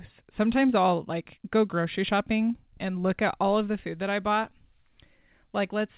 Sometimes I'll like go grocery shopping and look at all of the food that I bought. Like, let's